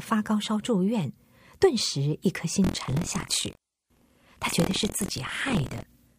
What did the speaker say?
发高烧住院，顿时一颗心沉了下去。他觉得是自己害的，